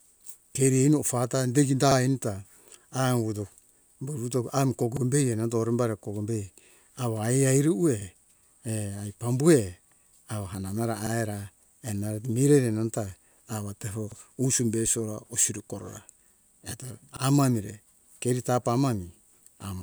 Keri eni ofata deginda enta auvudo boruto am kogumbe henanta orumbara kogumbe awo ai ai uruwe err ai pambuhe awo hananana ra aira enarate mirere nanta awa tefo wusu beso ra osuru korora eto amamire keri tapa amami amo